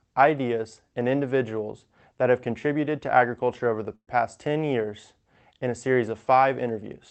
ideas, and individuals that have contributed to agriculture over the past 10 years in a series of five interviews.